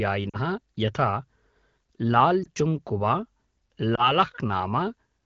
अनुयायिनः यथा लालचुङ्गकुवा, लालह्नाम,